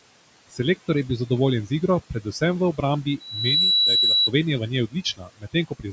Selektor je bil zadovoljen z igro, predvsem v obrambi, meni, da je bila Slovenija v njej odlična, medtem ko